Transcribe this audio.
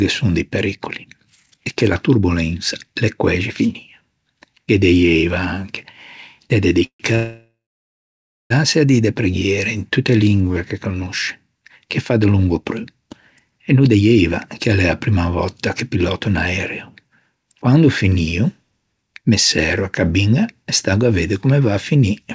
ghe son di pericoli e che a torbolensa l'é quæxi finio. Ghe dieiva anche de dedicâse a dî de preghiere in tutte e lingue che conoscian, che fa delongo pro e no dieiva che l'é a primma vòtta che pilòtto un aereo. Quande ò finio me særo a cabiña e staggo a vedde comme a va à finî